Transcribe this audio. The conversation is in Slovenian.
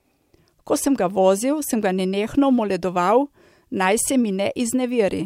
Ko sem ga vozil, sem ga nenehno moledoval, naj se mi ne izneveri.